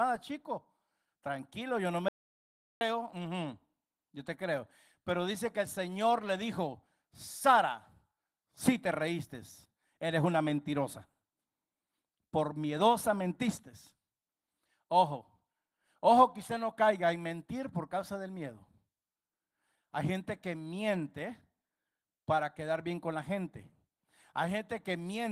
nada, chico. Tranquilo, yo no me creo, yo te creo. Pero dice que el Señor le dijo, Sara, si te reíste, eres una mentirosa. Por miedosa mentiste. Ojo, Ojo, quizá no caiga y mentir por causa del miedo. Hay gente que miente para quedar bien con la gente. Hay gente que